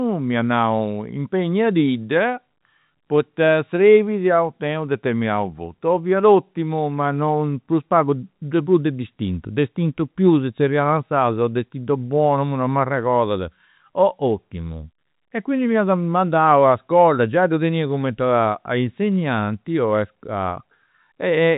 miu m'at nau, impegnadidda poita srebit a otenni u' determinatu votu, o fiat ottimu ma non prus pagu de prus de distinto, distinto più si zerriat in sardu, distinto buono, imui non m'arregodat, o ottimu. E quindi m'iat mandau a iscola, giai ddu tenia cumenti a a insegnanti, m'iat